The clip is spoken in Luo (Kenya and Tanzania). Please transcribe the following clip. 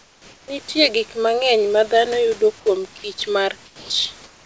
Nitie gik mang'eny ma dhano yudo kuom kichmar kich.